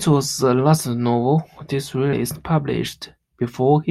was the last novel Disraeli published before